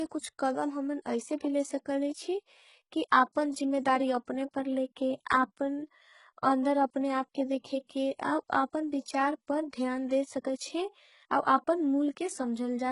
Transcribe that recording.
कुछ कदम। हमन ऐसे भी ले सकले जैसे कि आपन जिमेदारी अपने। पर लेकेआपन अंदर अपने आपके देखेके आउ आपन। बिचार पर ध्यान दे सकेचे आपन मूल के समझल जा